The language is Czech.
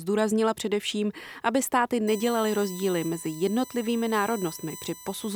zdůraznila především, aby státy nedělaly rozdíly mezi jednotlivými národnostmi při posuzování